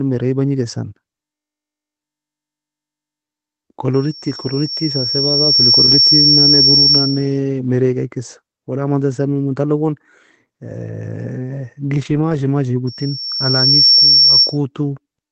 maraie bagnikesa, kolodoti kolodoti ta سبع zateli, kolodoti nanne bro nanne maraiega ekesa, wala aman tan samimo tala gon gishy mashi mashiae koty alagniseko akodtoe.